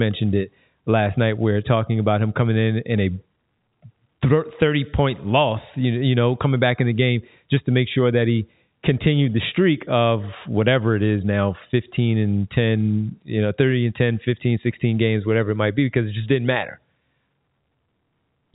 mentioned it last night. We are talking about him coming in in a 30 point loss, you, you know, coming back in the game just to make sure that he continued the streak of whatever it is now 15 and 10 you know 30 and 10 15 16 games whatever it might be because it just didn't matter